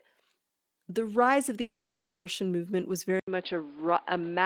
the rise of the abortion movement was very much a, a mask